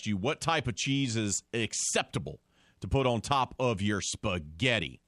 you what type of cheese is acceptable to put on top of your spaghetti.